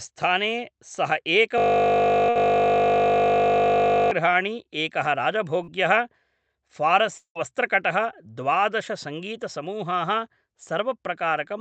स्थाने सः एकं पटगृहाणि एकः राजभॊग्यः फारसीवस्त्रकटः द्वादश सङ्गीतसमूहाः सर्वप्रकारकं